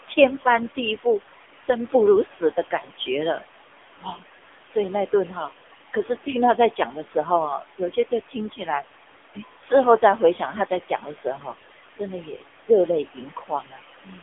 天翻地覆，生不如死的感觉了哦，所以那顿哈，可是听他在讲的时候啊，有些在听起来，哎，事后再回想他在讲的时候，真的也热泪盈眶啊。嗯，